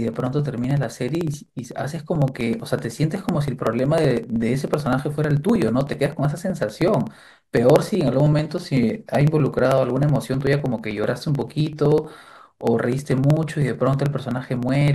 de pronto terminas la serie y, y haces como que, o sea, te sientes como si el problema de, de ese personaje fuera el tuyo, ¿no? Te quedas con esa sensación. Peor si en algún momento si ha involucrado alguna emoción tuya, como que lloraste un poquito o reíste mucho y de pronto el personaje muere,